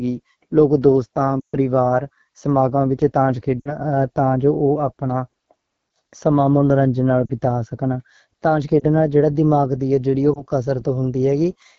نیں۔ لوک دوستاں تے پریوار سماگماں وچ تاش کھیل تاں جو اوہ اپنا سمہ من رنجناں بِتا سکدے نیں۔ تاش کھیلن نال دماغ تے اثر ہوندا اے۔